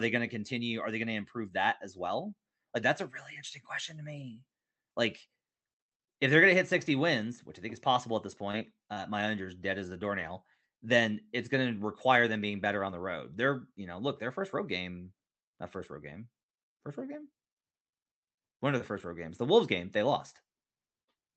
they going to continue? Are they going to improve that as well? Like that's a really interesting question to me. Like if they're going to hit 60 wins, which I think is possible at this point, uh, my under's dead as a doornail, then it's going to require them being better on the road. They're, you know, look, their first road game, not first road game, first road game, one of the first road games, the Wolves game, they lost.